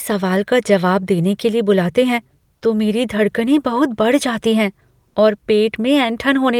सवाल का जवाब देने के लिए बुलाते हैं तो मेरी धड़कनें बहुत बढ़ जाती हैं और पेट में ऐंठन होने